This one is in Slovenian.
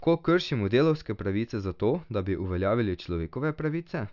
kršimo delavske pravice zato, da bi uveljavili človekove pravice?